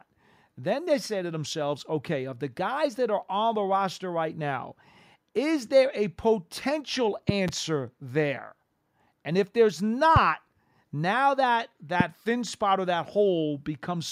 Then they say to themselves, okay, of the guys that are on the roster right now, is there a potential answer there? And if there's not, now that that thin spot or that hole becomes